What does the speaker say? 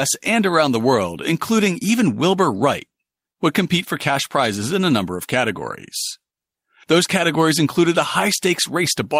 and around the world, including even Wilbur Wright, would compete for cash prizes in a number of categories. Those categories included a high stakes race to